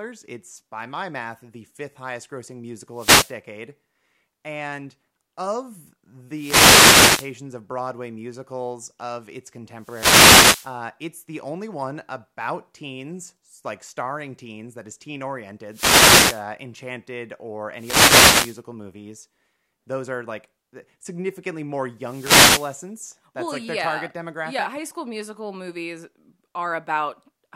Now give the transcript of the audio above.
It's, by my math, the fifth highest grossing musical of that decade. And of the like adaptations of Broadway musicals of its contemporaries, uh, it's the only one about teens, like starring teens, that is teen oriented, unlike uh, Enchanted or any of the high school musical movies. Those are like significantly more younger adolescents. That's well, like their yeah. target demographic. Yeah, High School Musical movies are about